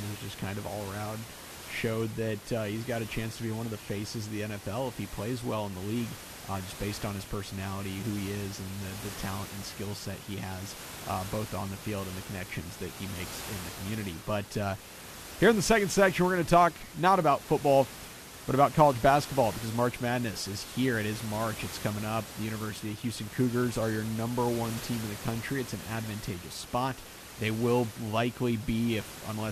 is just kind of all around showed that uh, he's got a chance to be one of the faces of the NFL if he plays well in the league, uh, just based on his personality, who he is, and the, the talent and skill set he has, uh, both on the field and the connections that he makes in the community. But uh, here in the second section, we're going to talk not about football. But about college basketball, because March Madness is here. It is March. It's coming up. The University of Houston Cougars are your number one team in the country. It's an advantageous spot. They will likely be, if unless